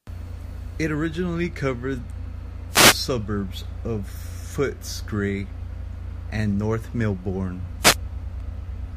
It originally covered the suburbs of Footscray and North Melbourne.